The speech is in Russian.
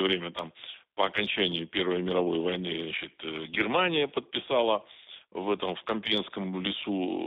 время там, по окончании Первой мировой войны значит, э, Германия подписала в, этом, в Компенском лесу